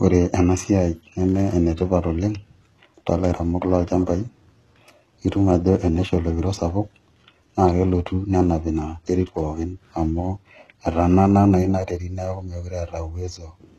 Oore eena siai neme ene tipat oleng, tolairemok lolchambai, itum aajo tenesha olopiro sapuk, naa kelotu nenap iina terit pooki, amuu etanana naa ina terit niaku mekure eeta uwezo